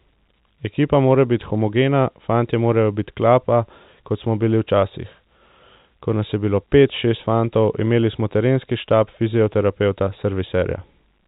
Ekipa mora biti homogena, fantje morajo biti klapa, kot smo bili včasih, ko nas je bilo pet, šest fantov, imeli smo trenerski štab, fizioterapevta, serviserja.